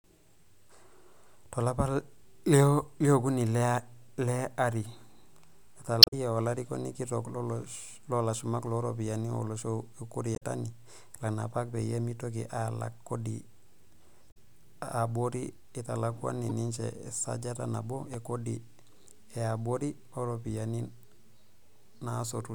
Tolapa leokuni le arii, etalaayia olarikoni kitok loolashumak ooropiyiani olosho Ukur Yatani ilanapak peyie mitoki aalak kodi e aborii, eitalakuni ninje esajati nabo e kodii eaborii oo ropiyiani naasotuni.